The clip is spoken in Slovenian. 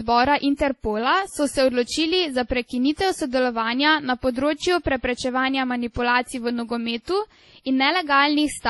odbora Interpola so se odločili za prekinitev sodelovanja na področju preprečevanja manipulacij v nogometu in nelegalnih